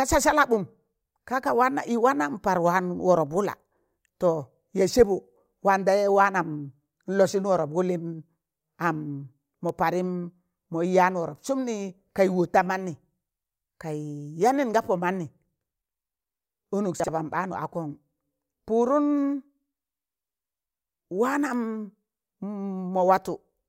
maan taịzẹ waanan lọsịn warọp gụlịm an mọ parịm mọ yị yaan warọp sụmnị, kaị wota manị kaị yanịn ga pọ mannị onụk saban ɓaanụ a kon pụdum waanam ma watụ